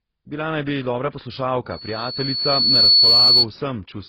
Bila naj bi dobra poslušalka, prijateljica, na razpolago vsem